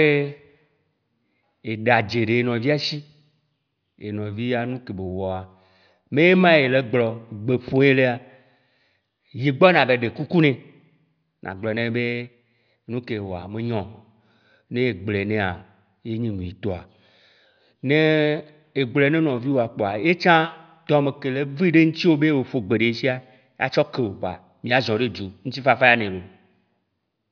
ye ɖadze ɖe ye nɔvia si, ye nɔvia nuke be woa, me ye ma ye le gblɔ gbe ƒom yelea, yi gbɔ na va yi ɖe kuku nɛ, nagblɔ nɛ be, nuke ye wɔa menyo, ne ye gblɔe nea, ye nyi nyui tɔa. Ne egblɔe ne nɔviwòa kpoa, yetsã dɔ me ke le ve ɖe ŋtiwò be eƒogbe ɖe yesia, atsɔ ke wò kpoa mìa zɔ ɖe du ŋtifafa ya ne loo